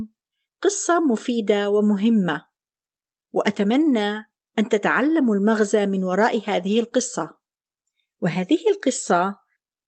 قصة مفيدة ومهمة وأتمنى ان تتعلموا المغزى من وراء هذه القصه وهذه القصه